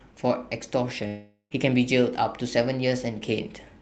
for extortion he can be jailed up to Seven years and caned